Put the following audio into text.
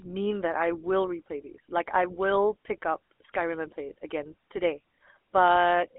mean that I will replay these. Like, I will pick up Skyrim and play it again today. But